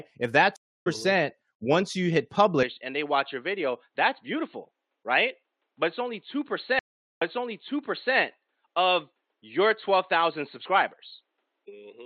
If that percent mm-hmm. once you hit publish and they watch your video, that's beautiful, right? But it's only 2% of your 12,000 subscribers. Mm-hmm.